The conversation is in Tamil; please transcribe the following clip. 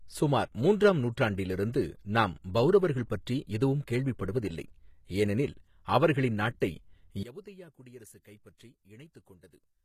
சுமார் மூன்றாம் நூற்றாண்டிலிருந்து நாம் பவுரவர்கள் பற்றி எதுவும் கேள்விப்படுவதில்லை, ஏனெனில் அவர்களின் நாட்டை யவுதேயா குடியரசு கைப்பற்றி இணைத்துக் கொண்டது,